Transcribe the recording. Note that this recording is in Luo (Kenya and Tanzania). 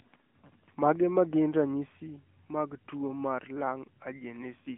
Mage magin ranyisi mag tuo mar Lung agenesis?